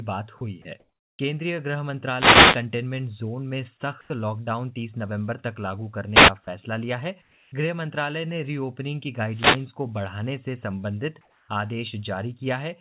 बात हुई है केंद्रीय गृह मंत्रालय ने कंटेनमेंट जोन में सख्त लॉकडाउन 30 नवंबर तक लागू करने का फैसला लिया है गृह मंत्रालय ने रीओपनिंग की गाइडलाइंस को बढ़ाने से संबंधित आदेश जारी किया है